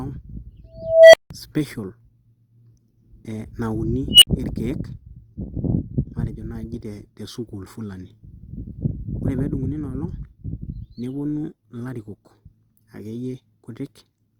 speial nauni irkeek matejo naaji tesukuul fulani ore peedung'uni ina olong neponu ilarikok akeyie kutik